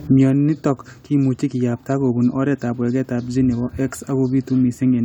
Mionitok komuchi kiyapta kobun oretab waketab gene nebo X ak kobitu mising eng'